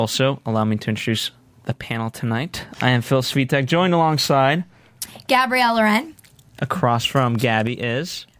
also, allow me to introduce the panel tonight. I am Phil Svitek, joined alongside Gabrielle Loren. Across from Gabby is